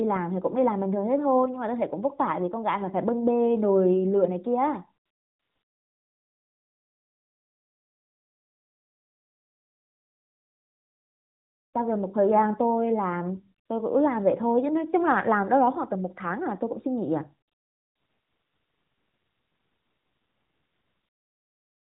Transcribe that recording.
làm thì cũng đi làm bình thường thế thôi nhưng mà tôi thấy cũng vất vả vì con gái mà phải bưng bê nồi lửa này kia Sau rồi một thời gian tôi làm tôi cứ làm vậy thôi chứ nói chung là làm đâu đó khoảng tầm một tháng là tôi cũng xin nghỉ à